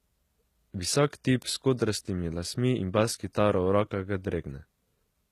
Visok tip s kodrastimi lasmi in bas kitaro v rokah ga dregne.